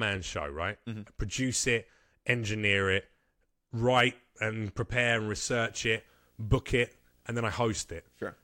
show right mm-hmm. produce it engineer it write and prepare and research it book it and then i host it sure